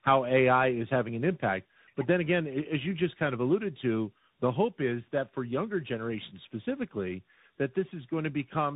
how ai is having an impact but then again as you just kind of alluded to the hope is that for younger generations specifically that this is going to become